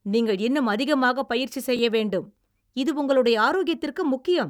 நீங்கள் இன்னும் அதிகமாகப் பயிற்சி செய்ய வேண்டும், இது உங்களுடைய ஆரோக்கியத்திற்கு முக்கியம்!